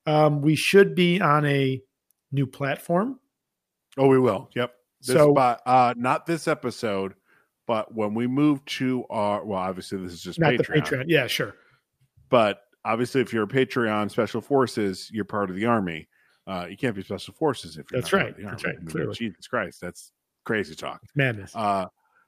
Um, we should be on a new platform. Oh, we will. Yep. This, so, uh, not this episode, but when we move to our, well, obviously this is just not Patreon. The Patreon. Yeah, sure. But obviously, if you're a Patreon special forces, you're part of the army. Uh, you can't be special forces if you're that's right. That's right. I mean, Jesus Christ, that's crazy talk. It's madness. Uh,